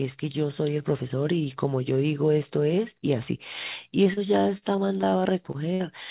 es que yo soy el profesor y como yo digo esto es y así. Y eso ya está mandado a recoger